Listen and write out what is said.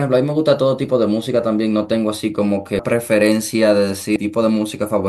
ejemplo, a mí me gusta todo tipo de música también. No tengo así como que preferencia de decir tipo de música favorito